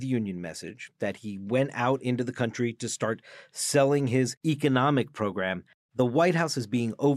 the Union message, that he went out into the country to start selling his economic program, the White House is being